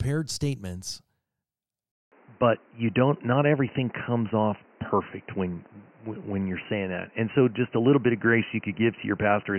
prepared statements but you don't not everything comes off perfect when when you're saying that and so just a little bit of grace you could give to your pastor is